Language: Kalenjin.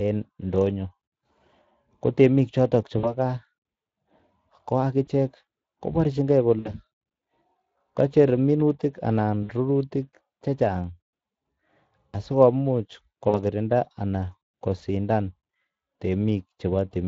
en ndonyo. Ko temik choton chebo ga ko ak ichek koborchingei kole kochher minutik anan rurutik chechang asikomuch kokirinda anan kosindan temik chbeo